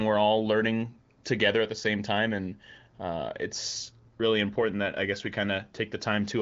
we're all learning together at the same time, and uh, it's really important that I guess we kind of take the time to